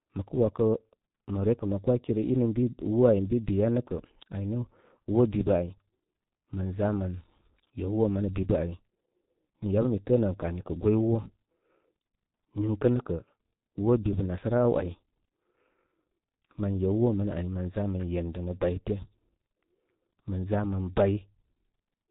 məkə wakə maroroī kə’ ma kə’ wakirə ín ən bi, wo’ áy ən bi be ya nə’ kə’, áy nə́ wo’ bibə, a’y. Mən ʒa mə yew wo’ manə bibə áy. Nì ya bə mi̍ tə̄ə̄ nə̀ kə̀ wo’ bibə nsara áne áy. Mən yew wo’ manə áy mən ʒa mən yendə nə gbay te’, mən ʒa mən bay